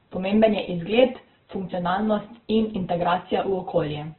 Pomemben je izgled, funkcionalnost in integracija v okolje.